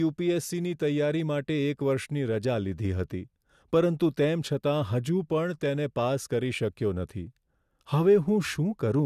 યુ.પી.એસ.સી.ની તૈયારી માટે એક વર્ષની રજા લીધી હતી, પરંતુ તેમ છતાં હજુ પણ તેને પાસ કરી શક્યો નથી. હવે હું શું કરું?